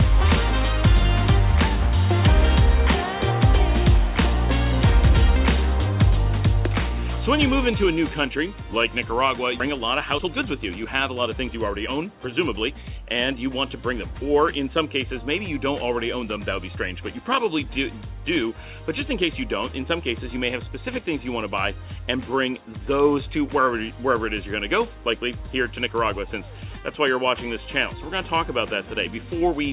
So, when you move into a new country, like Nicaragua, you bring a lot of household goods with you. You have a lot of things you already own, presumably, and you want to bring them. Or in some cases, maybe you don't already own them, that would be strange, but you probably do, do. But just in case you don't, in some cases, you may have specific things you want to buy and bring those to wherever, wherever it is you're going to go, likely here to Nicaragua, since that's why you're watching this channel. So, we're going to talk about that today. Before we